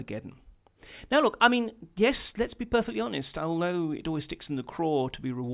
Armageddon. Now, look, I mean, yes, let's be perfectly honest. Although it always sticks in the craw to be rewarding